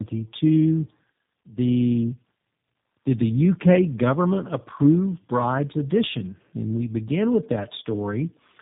2022. The Did the UK Government Approve Bribes Edition? And we begin with that story